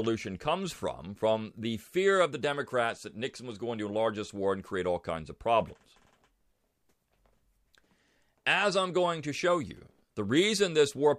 resolution comes from from the fear of the Democrats that Nixon was going to enlarge this war and create all kinds of problems. As I'm going to show you, the reason this war